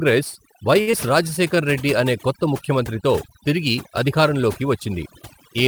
కాంగ్రెస్, వైఎస్ రాజశేఖరరెడ్డి అనే కొత్త ముఖ్యమంత్రితో తిరిగి అధికారంలోకి వచ్చింది,